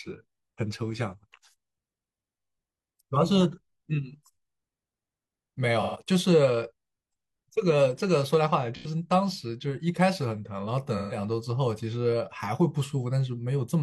师，很抽象。主要是嗯，没有，就是这个这个说来话长，就是当时就是一开始很疼，然后等两周之后，其实还会不舒服，但是没有这